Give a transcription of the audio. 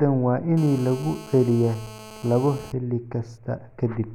waa inii laguu celiya labo hilli kasta ka dib